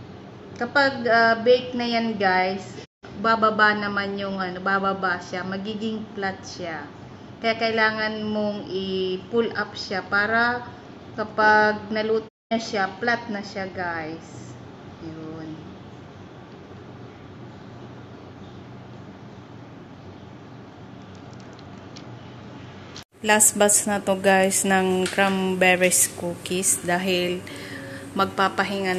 Kapag uh, bake na yan guys, bababa naman yung ano, bababa siya, magiging flat siya. Kaya kailangan mong i-pull up siya para kapag naluto siya, flat na siya guys. Yun. Last bus na to guys ng cranberries cookies dahil magpapahinga